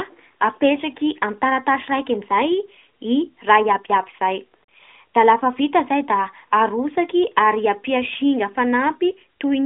ampetraky amin'ny taratasy raiky amin'izay i raha iabiaby zay. Da lafa vita zay da arotsaky ary ampia singa fanampy toy